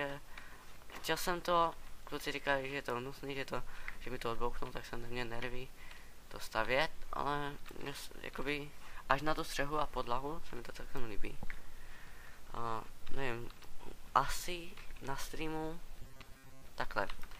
chtěl jsem to, kluci říkali, že je to hnusný, že, to, že mi to odbouchnou, tak jsem mě nervy to stavět, ale jakoby až na tu střehu a podlahu se mi to celkem líbí. A nevím, asi na streamu, takhle,